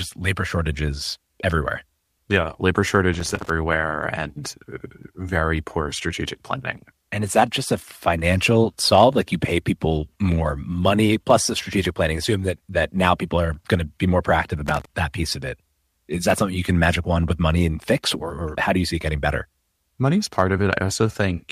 just labor shortages everywhere. Yeah, labor shortages everywhere and uh, very poor strategic planning and is that just a financial solve? Like you pay people more money plus the strategic planning. Assume that that now people are going to be more proactive about that piece of it. Is that something you can magic wand with money and fix, or, or how do you see it getting better? Money is part of it. I also think